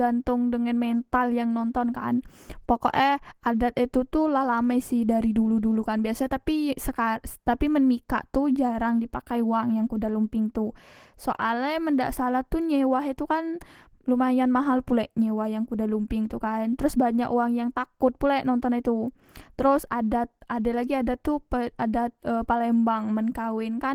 tergantong dengen mental yang nonton kan pokok e ada e tu tu la lame si dari dulu dulu kan biasoe tapi seka tapi men mikak tu jarang dipakai wang kuda lumping tu soale men dak salah tu nyewa e tu kan lumayan mahal pulek nyewa yang kuda lumping tu kan teros banyak wang yang takot pulek nonton e tu teros adat ade lagi adat tu adat e palembang men kawen kan